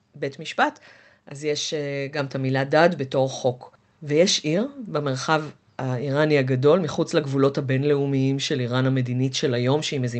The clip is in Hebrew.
בית משפט, אז יש אה, גם את המילה דד בתור חוק. ויש עיר במרחב האיראני הגדול, מחוץ לגבולות הבינלאומיים של איראן המדינית של היום, שהיא